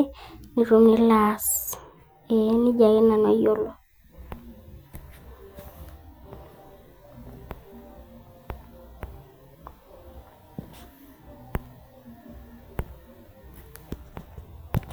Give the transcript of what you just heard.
nitum nilo aas, ee nejia ake nanu ayiolo.